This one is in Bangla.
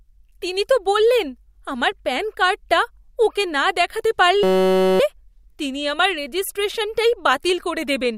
তিনি তো বললেন আমার প্যান কার্ডটা ওঁকে না দেখাতে পারলে তিনি আমার রেজিস্ট্রেশনটাই বাতিল করে দেবেন।